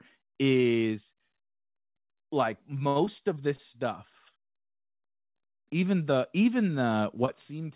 is like most of this stuff even the even the what seemed